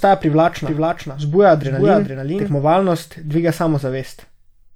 postaja privlačna, vzbuja adrenalin, tekmovalnost, dviga samozavest.